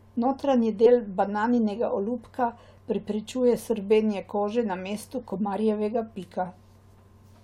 Notranji del bananinega olupka preprečuje srbenje kože na mestu komarjevega pika.